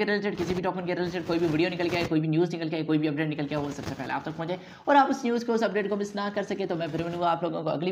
के रिलेटेड किसी भी टॉपिक के रिलेटेड कोई भी वीडियो निकल के आए कोई भी न्यूज़ निकल के आए कोई भी अपडेट निकल के आए वो सबसे पहले आप तक पहुंचे और आप उस न्यूज़ को उस अपडेट को मिस ना कर सके तो मैं फिर मिलूंगा आप लोगों को अगली